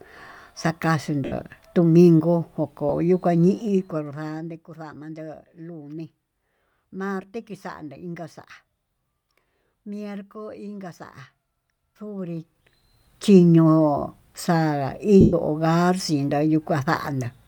xakaxhii nda'a tumingo kuayuu kaxmi hi hi kondane ko'o ndamande lunés, martes kixande inka mierco inka xa'a kunri chiñuu xa'a iin ogar xii, ndayuu kua xa'ana